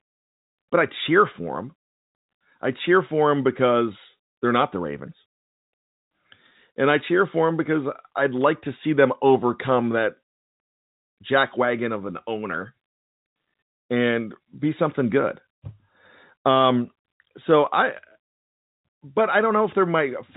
but I cheer for them. I cheer for them because they're not the Ravens. And I cheer for them because I'd like to see them overcome that jackwagon of an owner and be something good. Um, so I, but I don't know if they're my